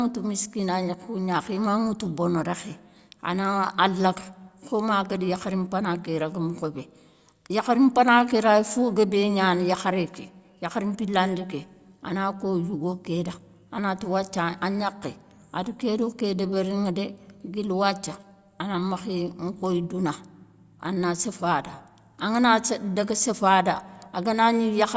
ŋoutou miskinakhou nia khi man ŋoutou bono rékhé, a na an laga khome a guéde yakhari mpana ké rague mokho bé. Yakhari mpana ké raye fo guébé niane yakharé ké, yakhari mpilandi ké, a na ko yigo ké da, a na ti wathia an niaké a da ké do ké débéri ŋa dé, guili wathia an nan makhi nkoye douna. An na séfe a da. An ga na daga séfe a da, a ga na gni